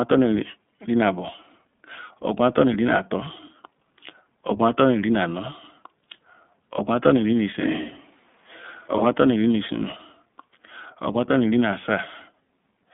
ato nu rie nu abo ogwu ato nu rie na ato ogwu ato nu rie na ano ogwu ato nu rie nu isk ogwu ato nu rie nu isiena ogwu ato nu rie na afa